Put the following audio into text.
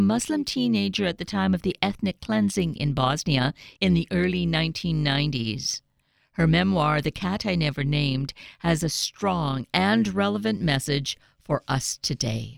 Muslim teenager at the time of the ethnic cleansing in Bosnia in the early 1990s. Her memoir, The Cat I Never Named, has a strong and relevant message for us today.